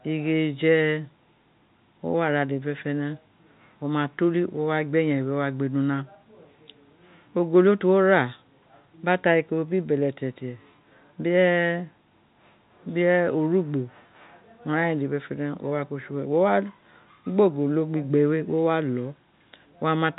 fene we wa tolu wo wa gbe eyen wo wa gbe ni una ogolo to wo ra biri orugbo urun ghan ren dede fene fene wa wo ko isi uwere wo wa gba ogolo gbigbe we wo wa lo wa wa mu